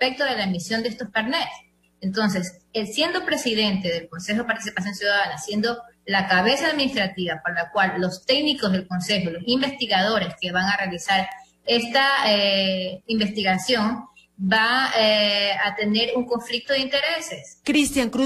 de la emisión de estos carnets. Entonces, el siendo presidente del Consejo de Participación Ciudadana, siendo la cabeza administrativa para la cual los técnicos del Consejo, los investigadores que van a realizar esta eh, investigación, va eh, a tener un conflicto de intereses. Cristian Cruz